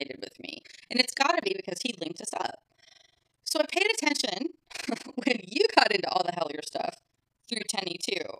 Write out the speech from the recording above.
with me. And it's gotta be because he linked us up. So I paid attention when you got into all the Hellier stuff through Tenney too.